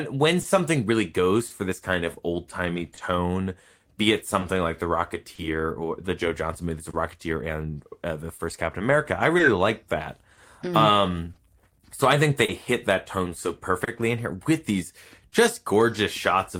when something really goes for this kind of old timey tone, be it something like the Rocketeer or the Joe Johnston movies, the Rocketeer and uh, the first Captain America, I really like that. Mm-hmm. Um, so I think they hit that tone so perfectly in here with these just gorgeous shots of